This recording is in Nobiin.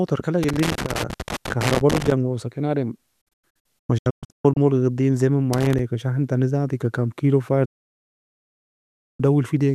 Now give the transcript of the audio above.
motor ka alag elin eka كهرباء log jangosa, ken adem مشاوير mole mole قضي yen زمن معين eka شحن tani ذات eka كم كيلو faya dawei la fa edainga